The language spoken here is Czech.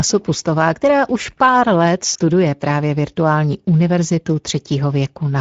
Masopustová, která už pár let studuje právě virtuální univerzitu třetího věku na